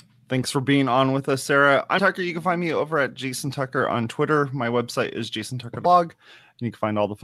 Thanks for being on with us, Sarah. I'm Tucker. You can find me over at Jason Tucker on Twitter. My website is jasontucker.blog, and you can find all the fun